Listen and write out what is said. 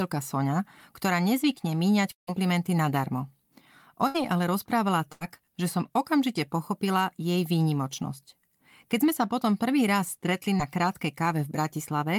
Sonia, ktorá nezvykne míňať komplimenty nadarmo. O nej ale rozprávala tak, že som okamžite pochopila jej výnimočnosť. Keď sme sa potom prvý raz stretli na krátkej káve v Bratislave,